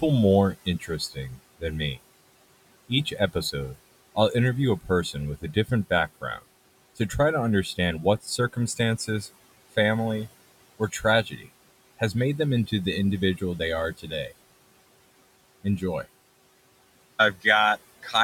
More Interesting Than Me. Each episode, I'll interview a person with a different background to try to understand what circumstances, family, or tragedy has made them into the individual they are today. Enjoy. I've got Kyle